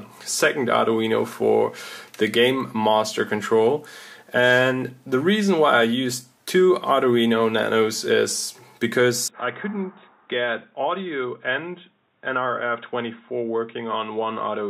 second Arduino for the Game Master control. And the reason why I used two Arduino Nanos is because I couldn't get audio and NRF24 working on one Arduino.